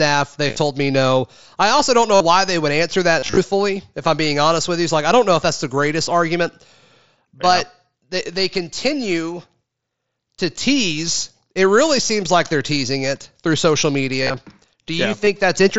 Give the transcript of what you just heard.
staff. They've told me no. I also don't know why they would answer that truthfully, if I'm being honest with you. It's like, I don't know if that's the greatest argument, but yeah. they, they continue to tease. It really seems like they're teasing it through social media. Do you yeah. think that's